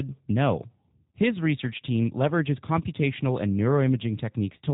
No, his research team leverages computational and neuroimaging techniques to